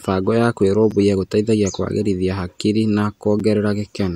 mĩbango ya Kwĩrũmbũiya gũteithagia kũagĩrithia hakiri na kuongerera gĩkeno.